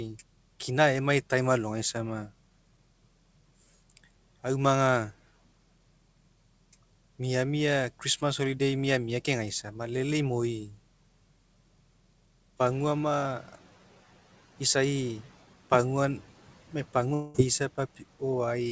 kina emai time alogai sama auniaga miamia christmas holiday miamia kegaisa malele imoi paguana isai pagua akeisa aui o.